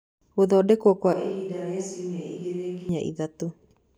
Gũthondekwo kwa ihinda rĩa ciumia igĩrĩ nginya ithatũ